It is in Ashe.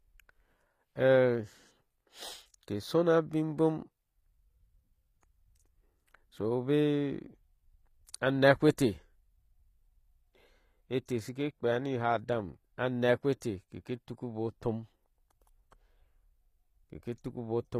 ke shona abin bon soy ba anekpeteh etah shike kpeea ni ihadam anekpeh keke tuki imbooh otam keke tuki imbooh otom